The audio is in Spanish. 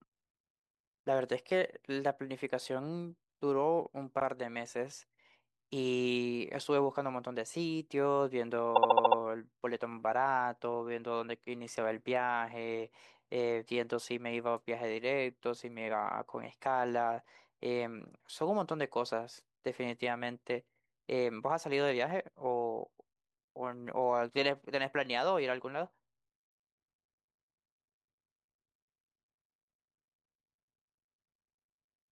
La verdad es que la planificación duró un par de meses. Y estuve buscando un montón de sitios, viendo el boleto más barato, viendo dónde que iniciaba el viaje, eh, viendo si me iba a viaje directo, si me iba con escala. em, son un montón de cosas, definitivamente. Em, ¿vos has salido de viaje o, o, n- o tienes, tenés planeado ir a algún lado?